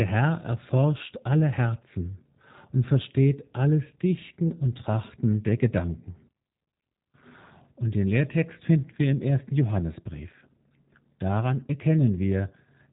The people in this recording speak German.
Der Herr erforscht alle Herzen und versteht alles Dichten und Trachten der Gedanken. Und den Lehrtext finden wir im ersten Johannesbrief. Daran erkennen wir,